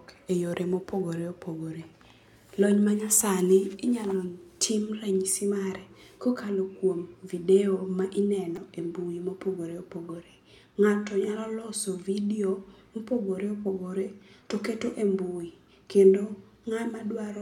eyore mopogore opogore. Lony manyasani inyalo tim ranyisi mare kokalo kuom video ma ineno e mbui mopogore opogore. Ng'ato nyalo loso video mopogore opogore to keto e mbui kendo ng'ama dwaro